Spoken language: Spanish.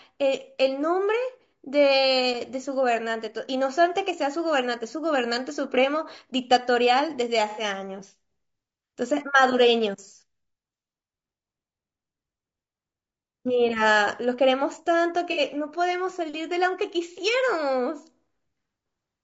eh, el nombre de, de su gobernante. To- Y no solamente que sea su gobernante, su gobernante supremo dictatorial desde hace años. Entonces, madureños, mira, los queremos tanto que no podemos salir de él aunque quisiéramos.